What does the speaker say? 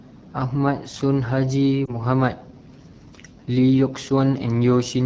Ahmad Sonhadji Mohamad Lee Yock Suan and Yeo Shih